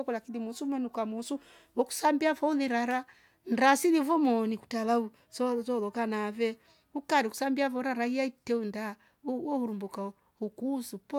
lakini musumo nuka muusu lukusambia foni rara ndasilivo mooni kuktalao souzo loka nave hukaru kusambia vora raiye teunda uu- uu- uuromboka ohh ukuunsu